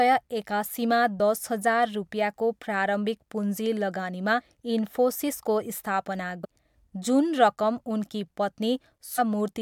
सय एकासीमा दस हजार रुपियाँको प्रारम्भिक पुँजी लगानीमा इन्फोसिसको स्थापना जुन रकम उनकी पत्नी मूर्तिले